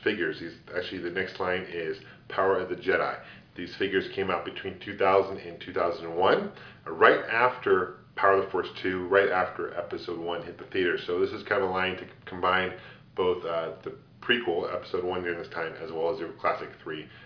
figures. These Actually, the next line is Power of the Jedi. These figures came out between 2000 and 2001, right after Power of the Force 2, right after Episode 1 hit the theater. So this is kind of a line to combine both uh, the prequel, episode one during this time, as well as your classic three